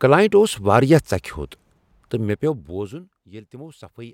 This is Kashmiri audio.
کلاینٛٹ اوس واریاہ ژکھِ ہوٚت تہٕ مےٚ پیوٚو بوزن ییٚلہ تمو صفٲیی